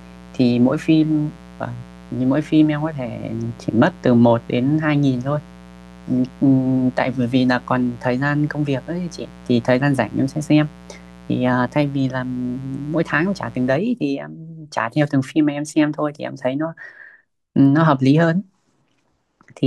thì mỗi phim và như mỗi phim em có thể chỉ mất từ một đến hai nghìn thôi Ừm, ừm, tại bởi vì là còn thời gian công việc ấy chị thì thời gian rảnh em sẽ xem thì à, thay vì là mỗi tháng em trả từng đấy thì em trả theo từng phim mà em xem thôi thì em thấy nó nó hợp lý hơn